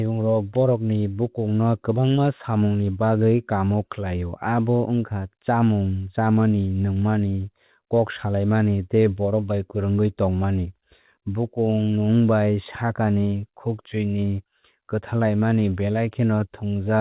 rok bohrokni bukung no kwbangma samungni bagwi kamo khlaio. Abo wngkha chamung chamani nungmani kok salaimani tei borok bai kwrwngwi tongmani. Bukung nwng bai sakani khwchui ni kwthalimani belai kheno thwngjak